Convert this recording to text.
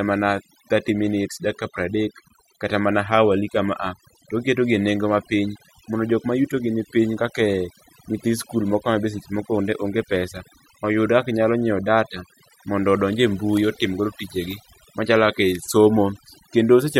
mana thirty minutes dakika pradek kata mana hourly kama a to giketogi e nengo ma piny, mondo jokma yutogi ni piny, kake nyithi skul moko ma be sechemoko onge pesa oyud kaka nyalo nyieo data, mondo odonj e mbui otim godo tijegi machalo kaka e somo, kendo